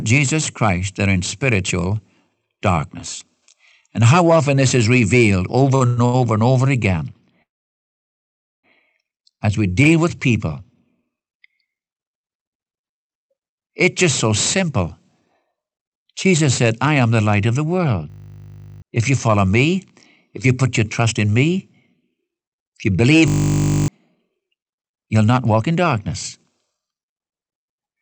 Jesus Christ, they're in spiritual darkness. And how often this is revealed over and over and over again as we deal with people. It's just so simple. Jesus said, I am the light of the world. If you follow me, if you put your trust in me, if you believe you'll not walk in darkness.